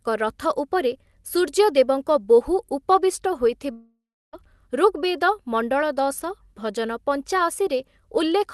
ଏକ ରଥ ଉପରେ ସୂର୍ଯ୍ୟଦେବଙ୍କ ବୋହୂ ଉପବିଷ୍ଟ ହୋଇଥିବା ଋଗ୍‌ବେଦ ମଣ୍ଡଳ ଦଶ, ଭଜନ ପଞ୍ଚାଅଶୀରେ ଉଲ୍ଲେଖ